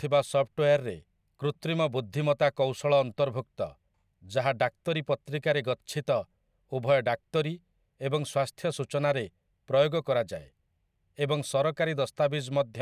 ସଫ୍ଟୱେୟାର୍‌ରେ କୃତ୍ରିମ ବୁଦ୍ଧିମତା କୌଶଳ ଅନ୍ତର୍ଭୁକ୍ତ ଯାହା ଡାକ୍ତରୀ ପତ୍ରିକାରେ ଗଚ୍ଛିତ ଉଭୟ ଡାକ୍ତରୀ ଏବଂ ସ୍ୱାସ୍ଥ୍ୟ ସୂଚନା ରେ ପ୍ରୟୋଗ କରାଯାଏ, ଏବଂ ସରକାରୀ ଦସ୍ତାବିଜ ମଧ୍ୟ